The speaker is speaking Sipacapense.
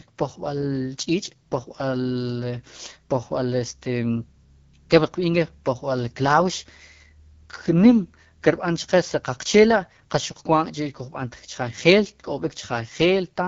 pojb'al ch'ich' pojb'al, pojb'al este kepli qb'iij nk'i pojb'al klaux nim kirb'an chqe si qaqche la' kwaat k'chi' kuj b'antjik chjaay njeel tk'ob'ik chjaay